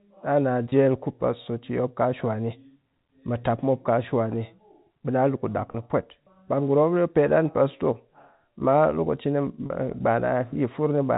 ɗa na jel ku pastorci mop kaa shwani mutap mop kaa shwani, b'e ɗaa lukut ɗaakni pak ngurum mop ɗii pet an pastor ma lokacini yi furni ma